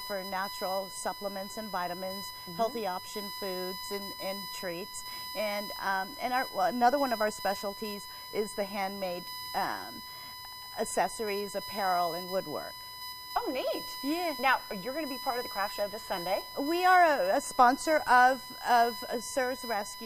offer natural supplements and vitamins, mm -hmm. healthy option foods and, and treats. And, um, and our, well, another one of our specialties is the handmade um, accessories, apparel, and woodwork. Oh, neat. Yeah. Now, you're going to be part of the craft show this Sunday. We are a, a sponsor of, of SIRS Rescue.